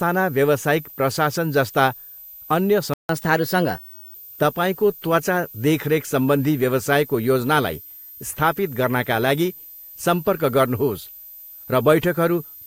साना व्यवसायिक प्रशासन जस्ता अन्य संस्थाहरूसँग तपाईँको त्वचा देखरेखसम्बन्धी व्यवसायको योजनालाई स्थापित गर्नाका लागि सम्पर्क गर्नुहोस् र बैठकहरू